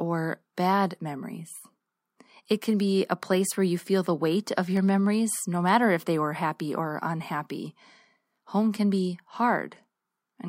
or bad memories. It can be a place where you feel the weight of your memories, no matter if they were happy or unhappy. Home can be hard and